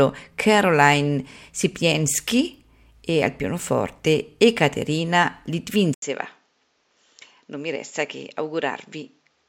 Caroline Sipienski e al pianoforte Ekaterina Litvinseva. Non mi resta che augurarvi